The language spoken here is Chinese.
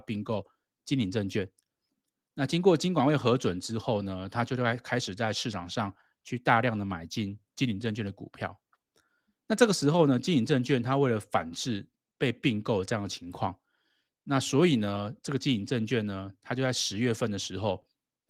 并购金领证券。那经过金管会核准之后呢，他就在开始在市场上去大量的买进金领证券的股票。那这个时候呢，金领证券它为了反制被并购这样的情况，那所以呢，这个金领证券呢，它就在十月份的时候，